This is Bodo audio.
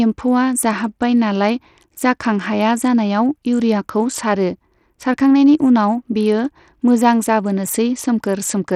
एम्फौआ जाहाबबाय नालाय जाखां हाया जानायाव इउरियाखौ सारो, सारखांनायनि उनाव बेयो मोजां जाबोनोसै सोमखोर सोमखोर।